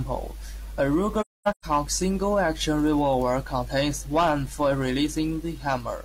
a Ruger Blackhawk single-action revolver contains one for releasing the hammer.